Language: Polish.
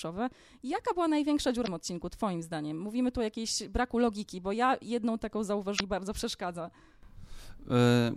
Jaka była największa dziura tym odcinku, Twoim zdaniem? Mówimy tu o jakiejś braku logiki, bo ja jedną taką zauważyłam mi bardzo przeszkadza. E,